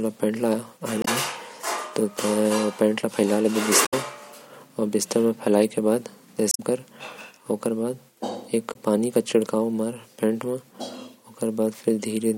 पेंट ल आयरन है। तो तय ओला फैला ले ओला फैलाए के बाद कर आऊ। पानी के छिड़काव मार पेंट म। ओकर बाद धीरे